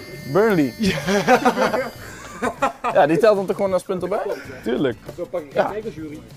Burnley. Ja. Ja, die telt dan toch gewoon als punt erbij? Tuurlijk. Zo pak ik ja. jury.